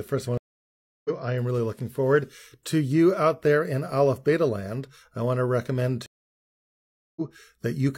be the first one of you. I am really looking forward to you out there in Aleph Beta Land. I want to recommend to you that you